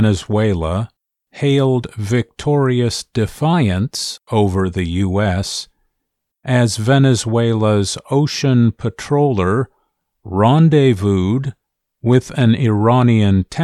Venezuela hailed victorious defiance over the U.S. as Venezuela's ocean patroller rendezvoused with an Iranian